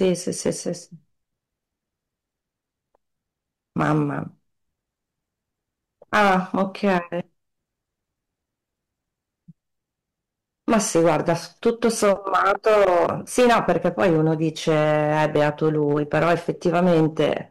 Sì, sì, sì, sì, sì. Mamma. Ah, ok. Ma sì, guarda, s- tutto sommato, sì, no, perché poi uno dice è beato lui, però effettivamente,